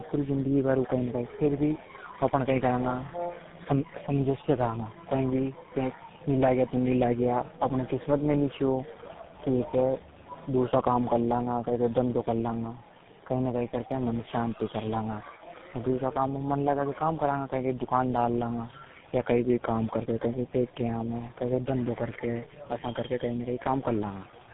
फेर अपण कई सामंजस्य करांगा। नी लाग्या तो नी लाग्या। ओर कई काम कर लांगा।